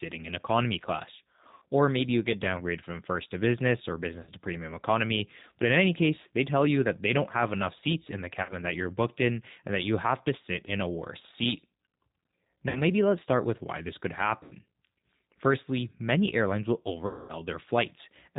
sitting in economy class. Or maybe you get downgraded from first to business or business to premium economy, but in any case, they tell you that they don't have enough seats in the cabin that you're booked in and that you have to sit in a worse seat. Now, maybe let's start with why this could happen. Firstly, many airlines will oversell their flights,